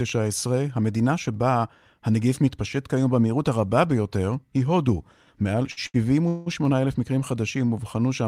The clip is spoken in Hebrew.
המדינה שבה הנגיף מתפשט כיום במהירות הרבה ביותר היא הודו. מעל 78 אלף מקרים חדשים אובחנו שם